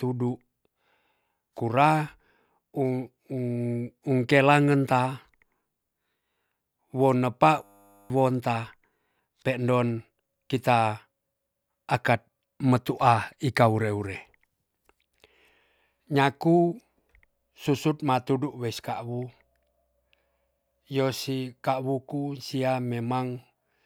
jura ung-ungkelangan ta wonepa wonta pe'don kita akat metu a ika were-wure nyaku susut matudu weska wu wosi kauku sia memang